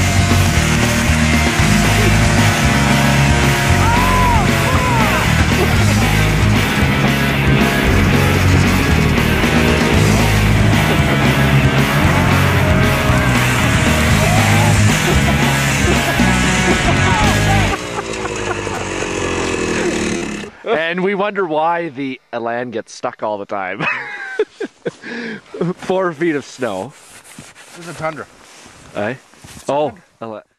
and we wonder why the Elan gets stuck all the time. Four feet of snow. This is a tundra. Eh? oh, oh.